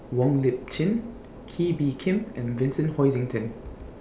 Wong Lip Chin Kee Bee Khim and Vincent Hoisington